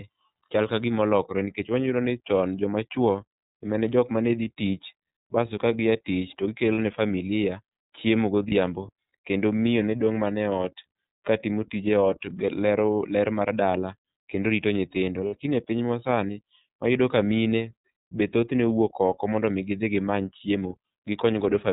chal ka gima olokore nikech wanyayudo ni chon joma chwo e jok mane dhi tich bas to ka gia tich to gikelo ne familia chiemo godhiambo kendo miyo ne dong' mana e ot ka timo tije ot ler mar dala kendo rito nyithindo lakini epiny ma sani wa yudo ka mine be thoth ne wuok oko mondo mi gimany chiemo gokony godo